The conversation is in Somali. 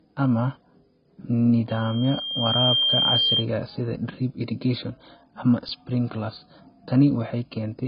ama nidaamyada waraabka casriga ah sida drip irrigation ama sprinklers. Tani waxay keentay